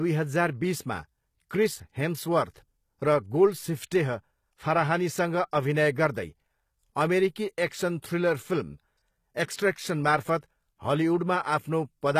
दुई हजार बिसमा क्रिस हेम्सवर्थ र गोल्डसिफ्टेह फराहानीसँग अभिनय गर्दै अमेरिकी एक्सन थ्रिलर फिल्म एक्स्ट्रेक्सनमार्फत हलिउडमा आफ्नो